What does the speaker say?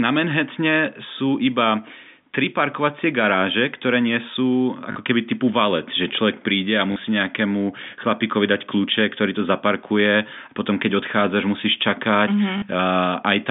na Manhattane sú iba tri parkovacie garáže, ktoré nie sú ako keby typu valet, že človek príde a musí nejakému chlapíkovi dať kľúče, ktorý to zaparkuje a potom keď odchádzaš, musíš čakať mm-hmm. a eh, aj